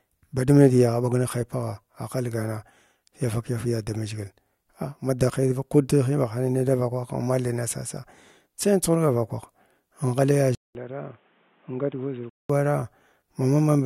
badum nidisi asha ɓaga ninga ki hyepagha aghalgana yafyek yafug damaʒhgila a ma ku dighii baghanin davakwah mathi ningh sasi sai induhurganar ba vakarah andʒugita yazhgilarn an galgi zir kwabarn mamaun